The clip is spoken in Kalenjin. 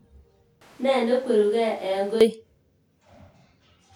Ne nekweruke en koi.